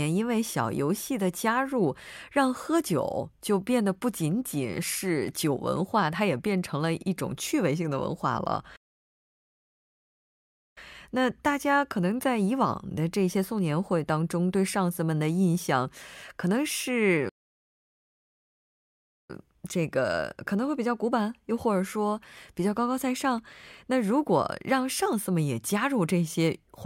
年，因为小游戏的加入，让喝酒就变得不仅仅是酒文化，它也变成了一种趣味性的文化了。那大家可能在以往的这些送年会当中，对上司们的印象，可能是。这个可能会比较古板，又或者说比较高高在上。那如果让上司们也加入这些活